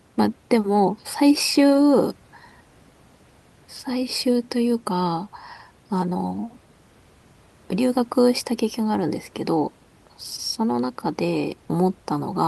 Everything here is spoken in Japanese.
まあでも、最終、最終というか、あの、留学した経験があるんですけど、その中で思ったの